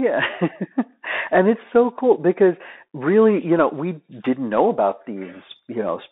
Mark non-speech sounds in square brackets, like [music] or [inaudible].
yeah, [laughs] and it's so cool because really, you know, we didn't know about these, you know,